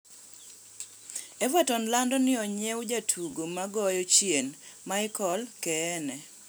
Everton lando ni onyiew jatugo magoyo chien Michael Keane